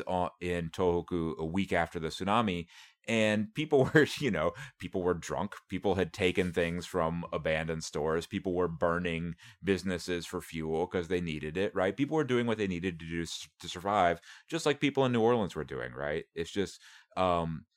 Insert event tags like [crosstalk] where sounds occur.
in Tohoku a week after the tsunami, and people [laughs] were you know people were drunk people had taken things from abandoned stores people were burning businesses for fuel because they needed it right people were doing what they needed to do to survive just like people in new orleans were doing right it's just um